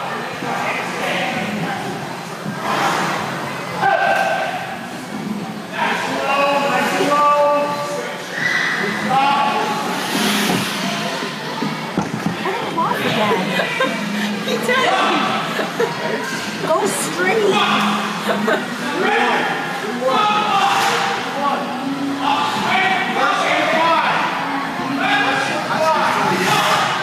Go straight.